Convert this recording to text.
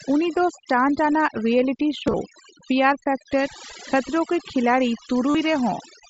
ᱩᱱᱤ ᱫᱚ ᱥᱴᱟᱱᱴᱼᱟᱱᱟᱜ reality show Fear Factor Khatron Ke Khiladi ᱛᱩᱨᱩᱭ ᱨᱮᱦᱚᱸ